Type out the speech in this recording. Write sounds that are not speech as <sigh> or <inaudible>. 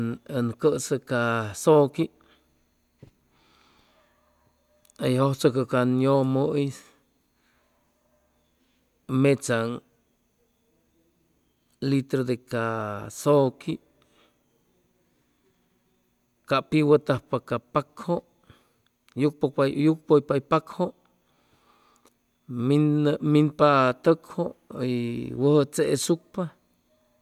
ʉn cʉsʉ ca zʉqui hʉy jʉjchʉcʉ an yʉmʉ'is mechaaŋ litro de ca zʉqui cap piwʉtajpa ca pakjʉ <hesitation> yucpʉypak pakjʉ minʉ minpa tʉkjʉ hʉy wʉjʉ chesucpa